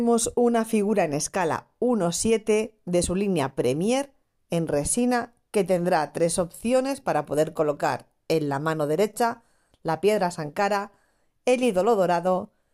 una figura en escala 1-7 de su línea Premier en resina que tendrá tres opciones para poder colocar en la mano derecha la piedra Sankara, el ídolo dorado